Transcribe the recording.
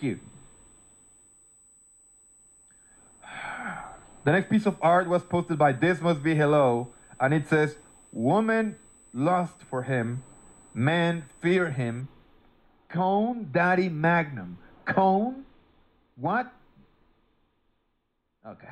you. The next piece of art was posted by This Must Be Hello, and it says, Woman lust for him, man fear him, cone daddy magnum. Cone? What? Okay.